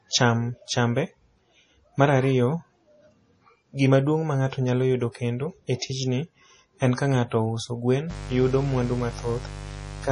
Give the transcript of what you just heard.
cham, chambe. Marariyo, gima duong' ma ng'ato nyalo yudo kendo, e tijni, en ka ng'ato ouso gwen yudo mwandu mathoth. Ka